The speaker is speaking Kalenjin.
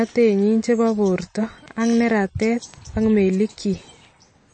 kimnatenyin chebo borto ak neratet ak melikyik